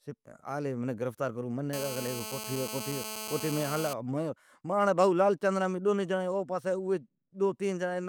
آلی منین گرفتار کرلا، ھیکی کوٹھیم۔ ای پاسی مین ماڑان بھئو لالچند ایی او پاسی ڈاکٹر